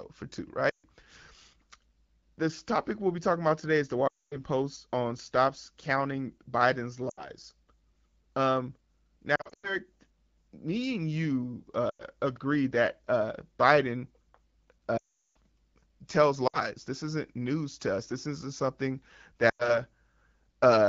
for two, right? This topic we'll be talking about today is the Post on stops counting Biden's lies. Um, now Eric, me and you uh, agree that uh, Biden uh, tells lies. This isn't news to us. This isn't something that uh